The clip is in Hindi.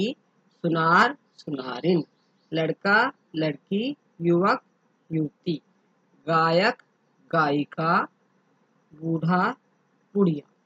सुनार सुनारिन लड़का लड़की युवक युवती गायक गायिका बूढ़ा बुढ़िया